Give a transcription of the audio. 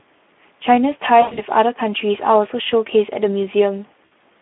China's ties with other countries are also showcased at the museum